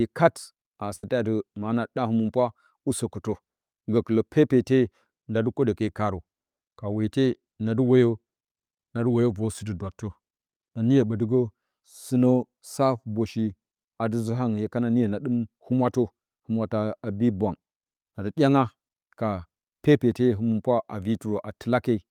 kat, kase te ati mana ɗa həmɨnpwa usokətə, gəkɨlə pepete, nda dɨ kwoɗə ke karə, ka wete nadi woyo nadi wayo vor sɨtɨo dwattə, na niyo ɓədɨ gə sɨnə sa uboshi, adi zə hangɨn hye kana niyo, na ɗɨm humwatə kana humwatə a bii bwang, nadɨ ɗyanga ka pepete həmɨnpwa a vii-tɨrə a tɨla ke